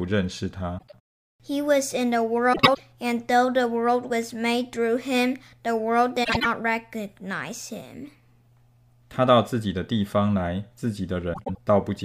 认识他。He was in the world, and though the world was made through him, the world did not recognize him. 他到自己的地方来，自己的人倒不接